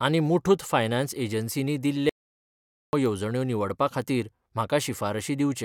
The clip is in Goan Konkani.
आनी मुठूत फायनान्स एजन्सीनी दिल्ले येवजण्यो निवडपा खातीर म्हाका शिफारशी दिंवच्यो.